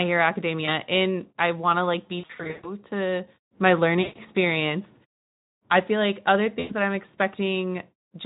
Hero Academia, and I want to like be true to my learning experience. I feel like other things that I'm expecting,